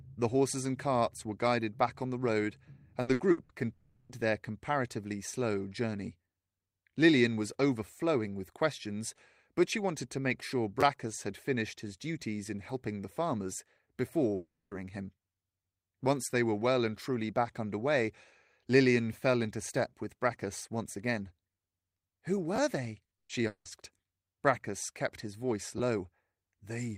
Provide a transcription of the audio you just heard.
the horses and carts were guided back on the road, and the group continued their comparatively slow journey. Lillian was overflowing with questions, but she wanted to make sure Bracchus had finished his duties in helping the farmers before pestering him. Once they were well and truly back under way, Lillian fell into step with Bracchus once again. Who were they? she asked. Bracchus kept his voice low. They